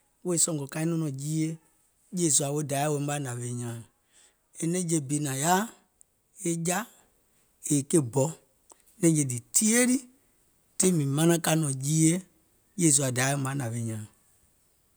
wèè sɔ̀ngɔ̀ ka niŋ nɔ̀ŋ jiiye jèè sùȧ wo Dayȧ woim wa nȧwèè nyȧȧŋ, e nɛ̀ŋje bi nàŋ yaȧ e ja yèè ke ɓɔ, nɛ̀ŋjè ɗì tìyèe lii tiŋ mìŋ manaŋ ka nɔŋ jiiye e jèè sùȧ wo Dayà woim wa nàwèè nyààŋ.